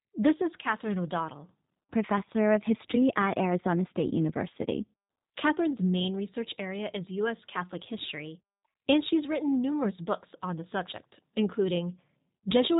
This is Catherine O'Donnell, professor of history at Arizona State University. Catherine's main research area is U.S. Catholic history, and she's written numerous books on the subject, including Jesuits